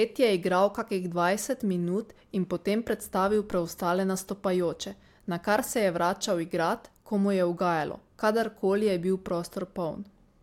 je igral kakih dvajset minut in potem predstavil preostale nastopajoče, nakar se je vračal igrat, ko mu je ugajalo, kadar koli je bil prostor poln.